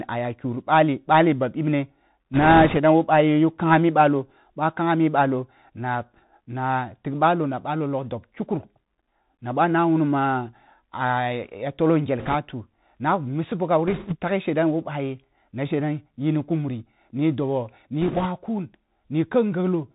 aya kiuru bali-bali ba bib ne na shedan woh ba ye yu kha’ah mi balo ba khangha mi balo na-na tig balo na balo log dob kikuruk na ba na wuni ma tolongel ka tu na misi bugha wuri taghe she dan woh ba ye na shedan yi ni ku muri ni dobo ni buna kuu ni ken ngolgo